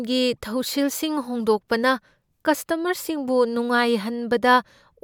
ꯊꯧꯁꯤꯜꯁꯤꯡ ꯍꯣꯡꯗꯣꯛꯄꯅ ꯀꯁꯇꯃꯔꯁꯤꯡꯕꯨ ꯅꯨꯡꯉꯥꯏꯍꯟꯕꯗ